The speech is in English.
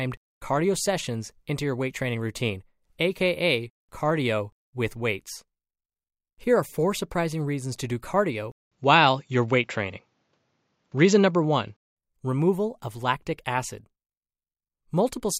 cardio sessions into your weight training routine, aka cardio with weights. Here are four surprising reasons to do cardio while you're weight training. Reason number one removal of lactic acid. Multiple